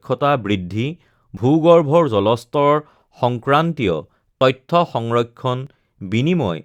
দক্ষতা বৃদ্ধি, ভূগৰ্ভৰ জলস্তৰ সংক্ৰান্তীয় তথ্য সংৰক্ষণ, বিনিময়,